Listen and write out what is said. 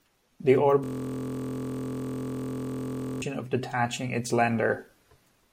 The orbiter of detaching its lander.